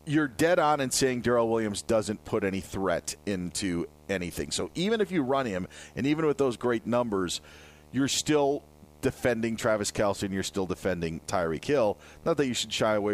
you're dead on in saying Darrel Williams doesn't put any threat into anything. So even if you run him, and even with those great numbers, you're still defending Travis Kelce and you're still defending Tyreek Hill. Not that you should shy away